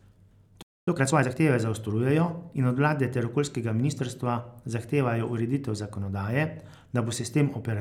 Tokrat svoje zahteve zaostrujejo in od vlade ter okoljskega ministrstva zahtevajo ureditev zakonodaje, da bo sistem